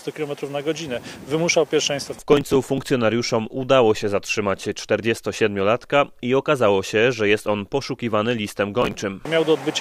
km na godzinę. Wymuszał pierwszeństwo. W końcu funkcjonariuszom udało się zatrzymać 47-latka i okazało się, że jest on poszukiwany listem gończym. Miał do odbycia